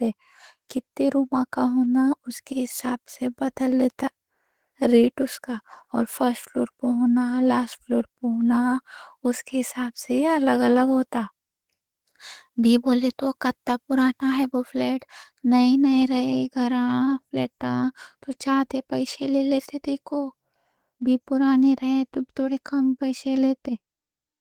کتنے روم کا ہونا اُس کے حساب سے بدل لیتا ریٹ اس کا۔ اور فرسٹ فلور پے ہونا، لاسٹ فلور پے ہونا، اُس کے حساب سے الگ الگ ہوتا۔ بولے تو کتنا پرانا ہے وہ فلیٹ۔ نئے نئے رہے گھراں فلیٹا تو چاہتے پیسے لے لیتے۔ دیکھو بھی پرانے رہے تو تھوڑے کم پیسے لیتے۔